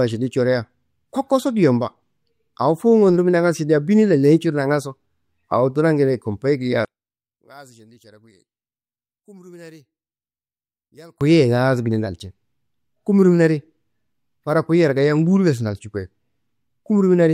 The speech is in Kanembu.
ba šendi corea kokoso, duyen ba, awo fuwungun rimina ngaaso bine la leyi cirina, awo dunangedeyi komboyi ngeyia ngaaso šendiyi šede koyen. Kum rimin adin, yal kuyiye ngaaso bine ndalcin. Kum rimin adi fada kuyiyero gayiya nguwul bes ndalcu. Kum rimin adin